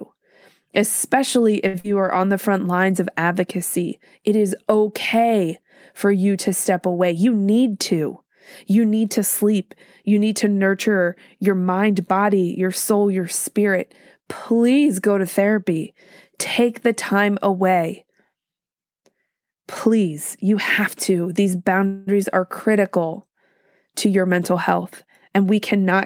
especially if you are on the front lines of advocacy. It is okay for you to step away. You need to. You need to sleep. You need to nurture your mind, body, your soul, your spirit. Please go to therapy. Take the time away. Please, you have to. These boundaries are critical to your mental health, and we cannot